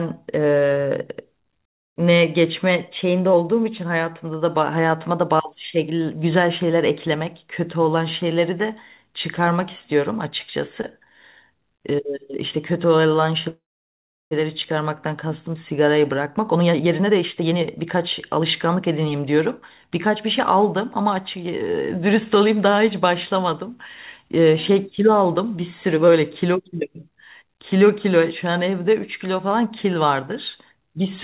eee, ne geçme şeyinde olduğum için hayatımda da ba- hayatıma da bazı şekil, güzel şeyler eklemek, kötü olan şeyleri de çıkarmak istiyorum açıkçası. e, işte kötü olan şeyleri çıkarmaktan kastım sigarayı bırakmak. Onun ye- yerine de işte yeni birkaç alışkanlık edineyim diyorum. Birkaç bir şey aldım ama açık e, dürüst olayım daha hiç başlamadım. E, şey kilo aldım bir sürü böyle kilo kilo. Kilo kilo şu an evde 3 kilo falan kil vardır. Bir sürü